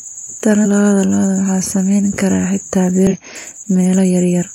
Taranta lo'da lo'da waxaa samayn kara xitaa meelo yar yar.